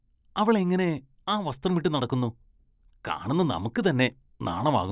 അവളെങ്ങനെ ആ വസ്ത്രമിട്ട് നടക്കുന്നു, കാണുന്ന നമുക്ക് തന്നെ നാണമാകുന്നു.